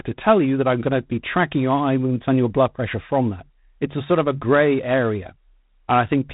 to tell you that I'm going to be tracking your eye movements and your blood pressure from that it's a sort of a gray area. And I think